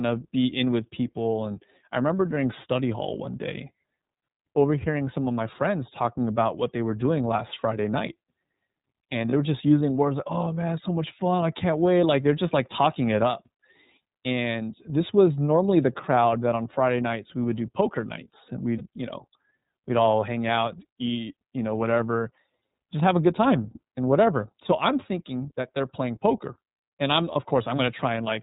to be in with people. And I remember during study hall one day, overhearing some of my friends talking about what they were doing last Friday night. And they were just using words like, oh man, so much fun. I can't wait. Like they're just like talking it up. And this was normally the crowd that on Friday nights we would do poker nights and we'd, you know, we'd all hang out, eat, you know, whatever, just have a good time and whatever. So I'm thinking that they're playing poker and I'm of course I'm going to try and like